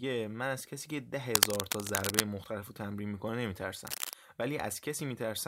میگه من از کسی که ده هزار تا ضربه مختلف رو تمرین میکنه نمیترسم ولی از کسی میترسم